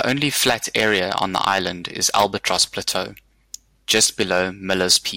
only flat area on the island is Albatross Plateau, just below Miller's